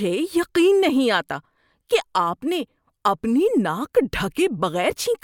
یقین نہیں آتا کہ آپ نے اپنی ناک ڈھکے بغیر چھینکا۔